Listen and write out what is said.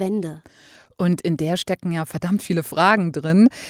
Und in der stecken ja verdammt viele Fragen drin,